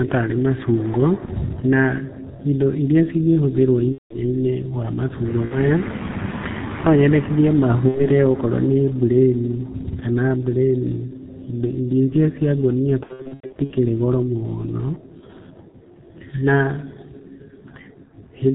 tarĩ macungo, na indo iria cingĩhũthĩrwo ithenya-inĩ rĩa macungo maya, no nyandĩkithie mahuthĩre okorwo nĩ mbureni kana mbureni, irio ingĩ cia ngũnia tondũ citikĩrĩ goro mũno, na hĩndĩ